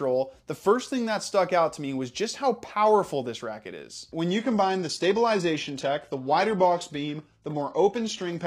control. The first thing that stuck out to me was just how powerful this racket is. When you combine the stabilization tech, the wider box beam, the more open string